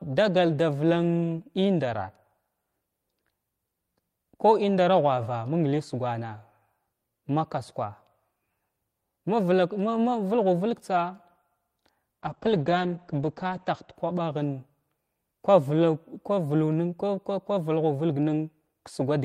dagal da vlan indara ku indara ghwava məng ləy sugwana ma kwaskwa mavakku məng məng ma vəlghu vəlgtsa a pəlgan ka bukatah da kwaɓah da kwaɓaghan ma kwas vhnəng kwa kwa vəlghu vəlg nən ksuga